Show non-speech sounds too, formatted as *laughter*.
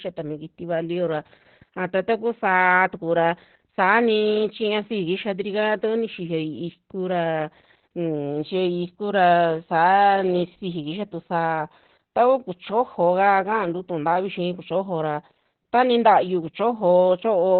taa mi kiti valiyo ra a taa kuu sa'aa tukura saani chiña siji kixa turika takuu nixiyoi ikuu ra unnm *hesitation* nixiyoi ikuu ra saa ni sixi kuxa tu sa'aa taku kuchiojo kaa kaantu ntu'u ntavi xii kuchojo ra, taa nintayu kuchojo choo